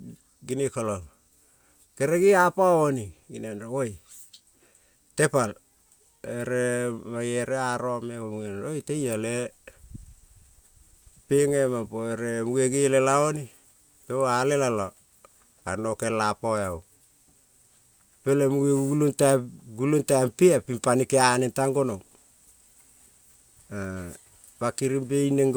gene kolang, kere ge apo-one geniong rong tepal ere mange ere arongme ke muge geniong rong teial penge mampo ere muge-ge lela o-ne o-a lela la ke nokel apa- aong, peleng muge golulong tai gulong taimpe-a ping pane kea neng tang gonong, pa kririmpe in-neng